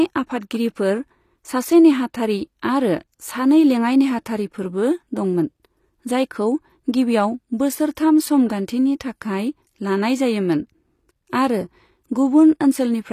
आफादगिरिफोर, सासे नेहाथारि आरो सानै लेङाय नेहाथारिफोरबो दंमोन, जायखौ गिबियाव बोसोरथाम समगान्थिनि थाखाय लानाय जायोमोन, आरो गुबुन ओनसोलनिफ्रायबो